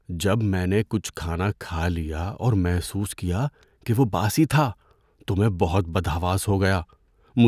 جب میں نے کچھ کھانا کھا لیا اور محسوس کیا کہ وہ باسی تھا تو میں بہت بدحواس ہو گیا۔